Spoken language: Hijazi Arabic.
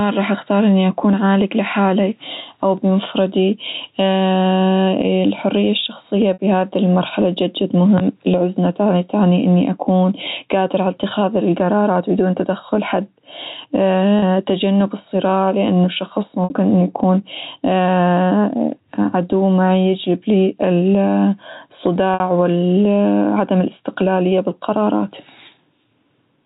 راح أختار إني أكون عالق لحالي، أو بمفردي، الحرية الشخصية بهذي المرحلة جد جد مهم، العزلة -تعني- تعني إني أكون قادرة على إتخاذ القرارات بدون تدخل أحد، تجنب الصراع لإنه الشخص ممكن إنه يكون عدو معى يجلب لى الصداع، و عدم الاستقلالية بالقرارات.